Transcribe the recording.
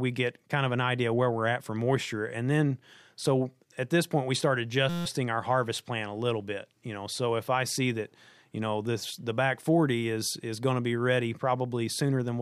we get kind of an idea where we're at for moisture, and then so at this point we start adjusting our harvest plan a little bit. You know, so if I see that you know this the back 40 is is going to be ready probably sooner than